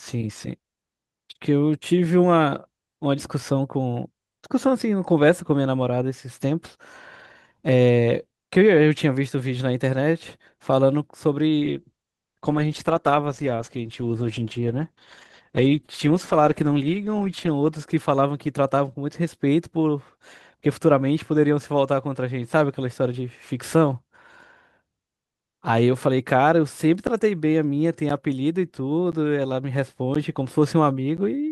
Sim, sim. que eu tive uma, uma discussão com. Discussão assim, uma conversa com minha namorada esses tempos. é, que eu, eu tinha visto o vídeo na internet falando sobre como a gente tratava as IAs que a gente usa hoje em dia, né? Aí tinha uns que falaram que não ligam e tinha outros que falavam que tratavam com muito respeito por... porque futuramente poderiam se voltar contra a gente, sabe? Aquela história de ficção. Aí eu falei, cara, eu sempre tratei bem a minha, tem apelido e tudo, ela me responde como se fosse um amigo e